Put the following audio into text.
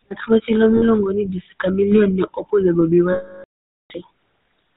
Ng'at machielo miluongo ni Jose Chameleone ne opuoyo Bobi Wine